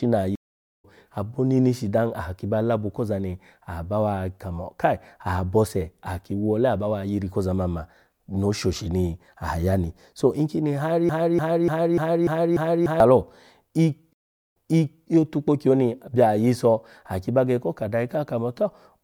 ishini aha afu neneshi da hin, aha ki ba labo koza ni aha bawa kamu kai aha bose, aki wole aba wa yiri koza man ma, no oshoshi naha ya ni so nkini hari lalo i otukpky oni byaha yiso aki ba ge ko ka da ayi ka kamo to